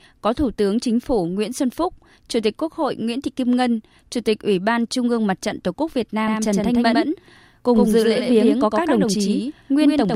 có Thủ tướng Chính phủ Nguyễn Xuân Phúc, Chủ tịch Quốc hội Nguyễn Thị Kim Ngân, Chủ tịch Ủy ban Trung ương Mặt trận Tổ quốc Việt Nam Trần Thanh Mẫn, Cùng dự lễ viếng có các đồng chí nguyên Tổng